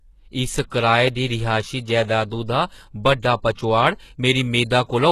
इस कराए दी रिहायशी जैदादु दा बड्डा पचोआड़ मेरी मेदा कोला